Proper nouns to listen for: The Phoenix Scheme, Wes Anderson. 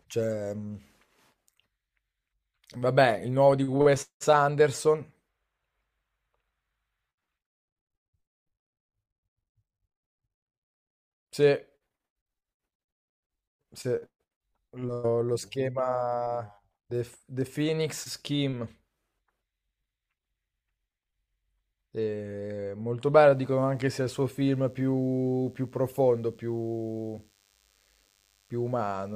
C'è, mh, vabbè, il nuovo di Wes Anderson. Sì, sì. Lo, lo schema The, The Phoenix Scheme. Eh, molto bello, dicono anche sia il suo film più, più profondo, più, più umano,